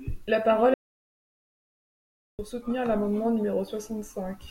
La parole pour soutenir l’amendement numéro soixante-cinq.